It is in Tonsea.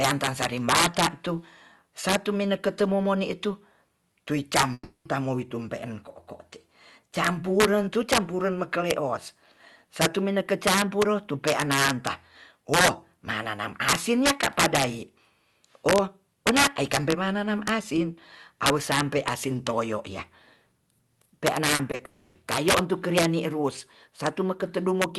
weanta salimbata tu satu minekete momoni tu tui campur tamu witu pe'en ko'kote campuren tu campuren meka leos satu mineke campur tu peananta wo mananam asin yaka padai o ona aikan mananam asin awes sampe asin toyo ya pena pe kayo tu kriani ruos satu meke tedu